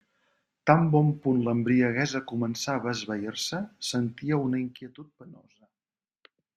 Tan bon punt l'embriaguesa començava a esvair-se, sentia una inquietud penosa.